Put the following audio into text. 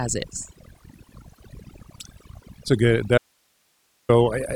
as is. It's a good. That's So I, I,